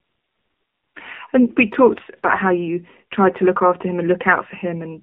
And we talked about how you tried to look after him and look out for him and